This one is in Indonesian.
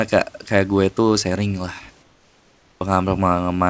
kak kayak gue tuh sharing lah pengalaman